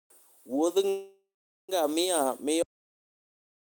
Wuodh ngamia miyo